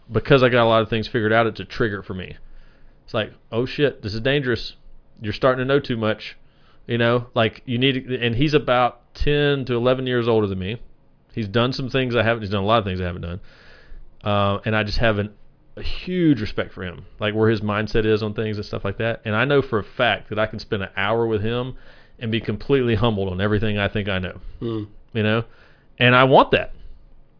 Because I got a lot of things figured out, it's a trigger for me. It's like, "Oh shit, this is dangerous. You're starting to know too much." You know, like you need to, and he's about 10 to 11 years older than me. He's done some things I haven't, he's done a lot of things I haven't done. Uh, and I just have an, a huge respect for him, like where his mindset is on things and stuff like that. And I know for a fact that I can spend an hour with him and be completely humbled on everything I think I know, mm. you know? And I want that.